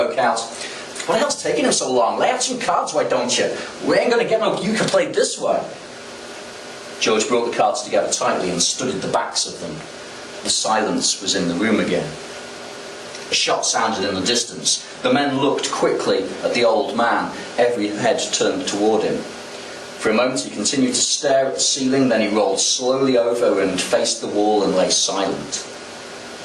broke out. What the hell's taking him so long? Lay out some cards, why don't you? We ain't going to get no... You can play this way. George brought the cards together tightly and studied the backs of them. The silence was in the room again. A shot sounded in the distance. The men looked quickly at the old man, every head turned toward him. For a moment he continued to stare at the ceiling, then he rolled slowly over and faced the wall and lay silent.